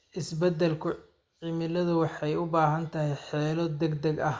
Isbeddelka cimiladu waxay u baahan tahay xeelado degdeg ah.